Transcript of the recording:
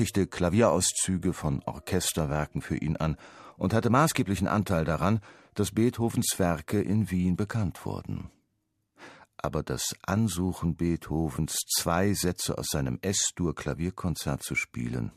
fertigte Klavierauszüge von Orchesterwerken für ihn an und hatte maßgeblichen Anteil daran, dass Beethovens Werke in Wien bekannt wurden. Aber das Ansuchen Beethovens, zwei Sätze aus seinem S-Dur-Klavierkonzert zu spielen,